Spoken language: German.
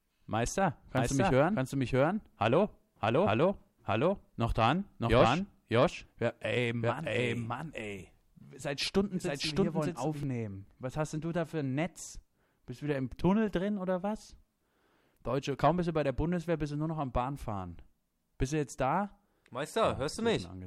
Meister, kannst du mich hören? Hallo? Hallo? Noch dran? Josh? Ja, ey, Mann, ey. Seit Stunden sitzen wir hier, wollen aufnehmen. Was hast denn du da für ein Netz? Bist du wieder im Tunnel drin oder was? Deutsche, kaum bist du bei der Bundeswehr, bist du nur noch am Bahnfahren. Bist du jetzt da? Meister, ja, hörst du mich?